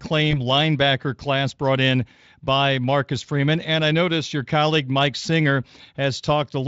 acclaimed linebacker class brought in by Marcus Freeman. And I noticed your colleague Mike Singer has talked a